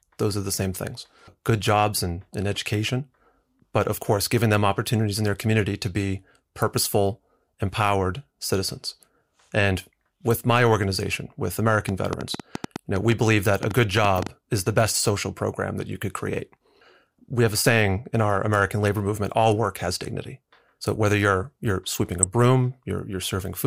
Those are the same things. Good jobs and, and education, but of course, giving them opportunities in their community to be purposeful, empowered citizens. And with my organization, with American veterans, you know, we believe that a good job is the best social program that you could create. We have a saying in our American labor movement, all work has dignity. So whether you're you're sweeping a broom, you're you're serving